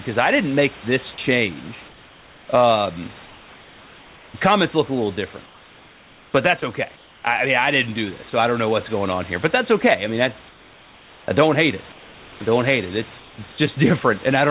because I didn't make this change. Um, comments look a little different, but that's okay. I, I, mean, I didn't do this, so I don't know what's going on here, but that's okay. I mean, I, I don't hate it. I don't hate it. It's it's just different, and I don't